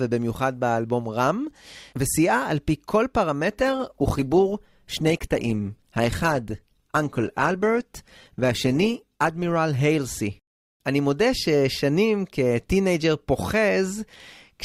ובמיוחד באלבום רם וסייעה על פי כל פרמטר הוא חיבור שני קטעים האחד אנקל אלברט והשני אדמירל היילסי. אני מודה ששנים כטינג'ר פוחז